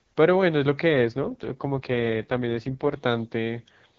pero bueno, es lo que es, ¿no? T- Como que también es importante